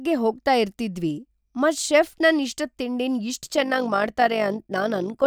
ಹೋಗ್ತಾ ಇರ್ತಿದ್ದ್ವಿ ಮತ್ ಶೆಫ್ ನನ್ ಇಷ್ಟದ್ ತಿಂಡಿನ ಇಷ್ಟ್ ಚೆನ್ನಾಗ್ ಮಾಡ್ತಾರೆ ಅಂತ ನಾನ್ ಅನ್ಕೊಂಡೆ